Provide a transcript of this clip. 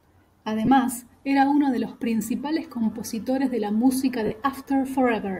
Además era uno de los principales compositores de la música de After Forever.